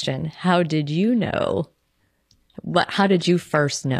How did you know? What how did you first